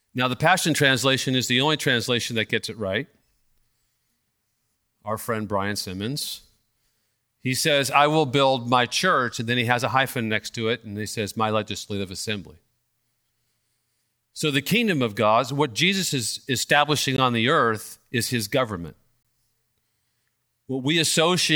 Now, the Passion Translation is the only translation that gets it right. Our friend Brian Simmons. He says, I will build my church, and then he has a hyphen next to it, and he says, my legislative assembly. So, the kingdom of God, what Jesus is establishing on the earth, is his government what we associate